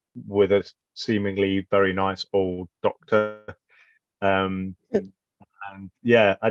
with a seemingly very nice old doctor. Um, hmm. and yeah, I